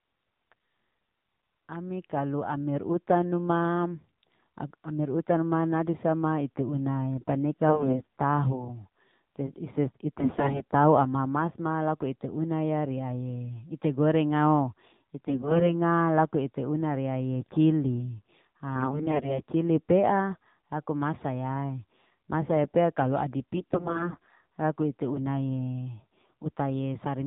Ami kalu tapi kalu amir utanu mam laku amir utanu ma ite unae paneka aue tahu te ise ite sahe tauwa ama masma laku ite una ma riaye ite gorengao. ite gorengao lako ite una iaie cili ha una rea cili ha au una rea cili pea laku masa ya masa ya pea kalu adipito ma laku te unae utae